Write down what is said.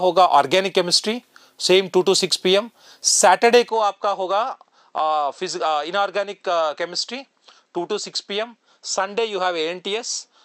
होगा organic chemistry same two to six PM Saturday को आपका होगा inorganic chemistry two to six PM Sunday you have ANTS